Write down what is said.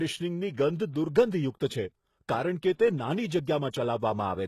કન્ડીશનીંગની ગંધ દુર્ગંધયુક્ત છે કારણ કે તે નાની જગ્યામાં ચલાવવામાં આવે